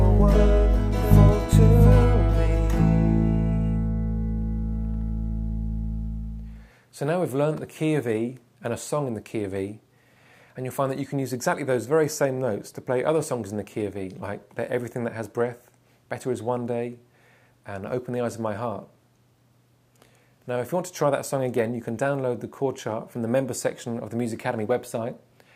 So now we've learnt the key of E and a song in the key of E, and you'll find that you can use exactly those very same notes to play other songs in the key of E, like Let Everything That Has Breath, Better Is One Day, and Open the Eyes of My Heart. Now, if you want to try that song again, you can download the chord chart from the member section of the Musicademy website,